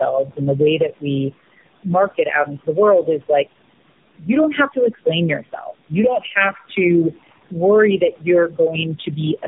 ourselves and the way that we market out into the world is like you don't have to explain yourself. You don't have to worry that you're going to be